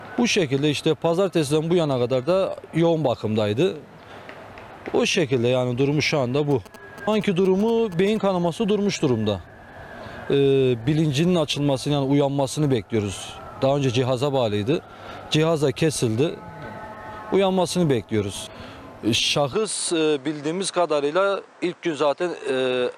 Bu şekilde işte pazartesiden bu yana kadar da yoğun bakımdaydı. O şekilde yani durumu şu anda bu. Anki durumu beyin kanaması durmuş durumda. Ee, bilincinin açılmasını yani uyanmasını bekliyoruz. Daha önce cihaza bağlıydı. Cihaza kesildi uyanmasını bekliyoruz. E, şahıs e, bildiğimiz kadarıyla ilk gün zaten